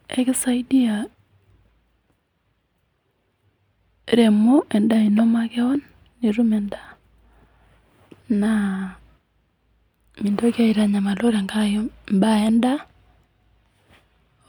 ekisaidia eremore endaa eno makeon naa mintoki aitanyamaluo tenkaraki mbaa endaa